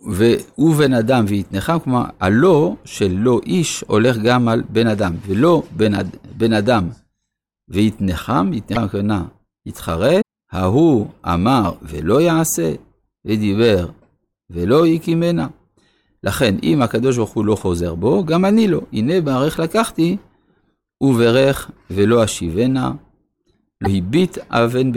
והוא בן אדם ויתנחם, כלומר, הלא של לא איש הולך גם על בן אדם, ולא בן, אד, בן אדם ויתנחם, יתנחם הכוונה יתחרט, ההוא אמר ולא יעשה, ודיבר ולא יקימנה. לכן, אם הקדוש ברוך הוא לא חוזר בו, גם אני לא. הנה בערך לקחתי, וברך ולא אשיבנה, הביט אבן